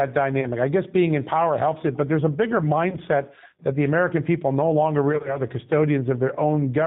that dynamic? I guess being in power helps it, but there's a bigger mindset that the American people no longer really are the custodians of their own